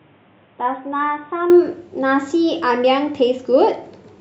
does Nasi Ambeng taste good